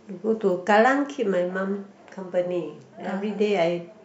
to go to Kallang keep my mum company everyday I